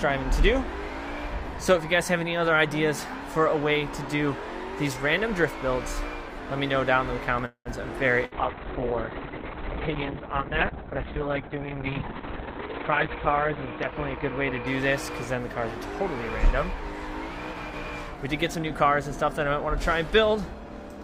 striving to do. So if you guys have any other ideas for a way to do these random drift builds, let me know down in the comments. I'm very up for opinions on that, but I feel like doing the prize cars is definitely a good way to do this because then the cars are totally random. We did get some new cars and stuff that I might want to try and build.